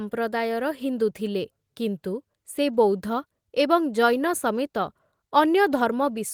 ସମ୍ପ୍ରଦାୟର ହିନ୍ଦୁ ଥିଲେ, କିନ୍ତୁ ସେ ବୌଦ୍ଧ ଏବଂ ଜୈନ ସମେତ ଅନ୍ୟ ଧର୍ମ